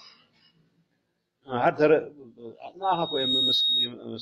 حتى أنا هاكو مسكين